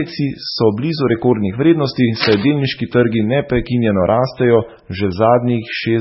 indeksi so blizu rekordnih vrednosti, saj delniški trgi neprekinjeno rastejo že zadnjih šest